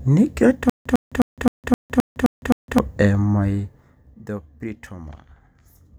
e myopericytoma,